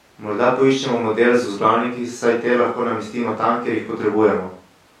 Morda poiščemo model z vzglavniki, saj te lahko namestimo tam, kjer jih potrebujemo.